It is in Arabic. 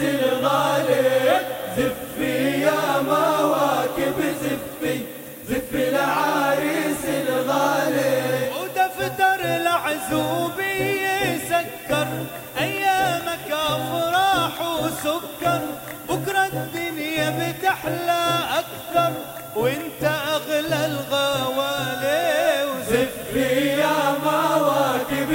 الغالي زفي يا مواكب زفي زفي العريس الغالي ودفتر العزوبي سكر أي ايامك افراح وسكر بكره الدنيا بتحلى اكثر وانت اغلى الغوالي وزفي يا مواكب